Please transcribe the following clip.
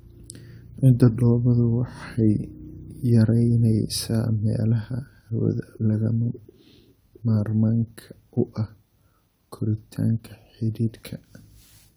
Ciidda dhoobadu waxay yaraynaysaa meelaha hawada lagama maarmaanka u ah koritaanka xididka.